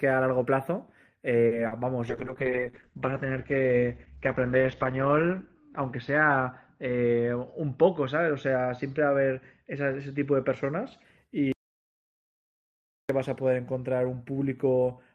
quedar a largo plazo, eh, vamos, yo creo que vas a tener que, que aprender español, aunque sea eh, un poco, ¿sabes? O sea, siempre va a haber esa- ese tipo de personas vas a poder encontrar un público